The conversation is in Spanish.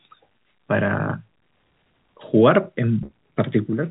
para jugar en particular con